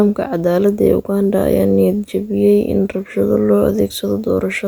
cadaalada ee Uganda ayaa niyad jabiyay in rabshado loo adeegsado doorashada.